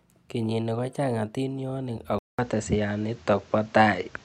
Kenyini kochang atinionik akobo teseanitok ba tai